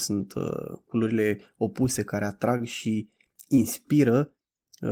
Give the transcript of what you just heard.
sunt uh, culorile opuse care atrag și inspiră